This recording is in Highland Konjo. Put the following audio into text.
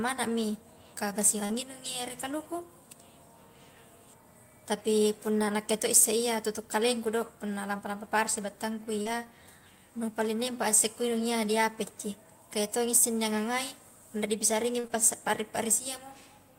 manami kah kasia minungi ere kaluku, tapi punna nakke to isse iya toto kalengku do punna lampa-lampa parisi battangku iya, kuinung iya diapetji, kah iya tong isseng di angangai anre dipisaringi passe parri-parrisiamo.